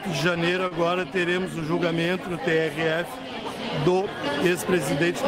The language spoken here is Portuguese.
de janeiro agora teremos o julgamento no TRF do ex-presidente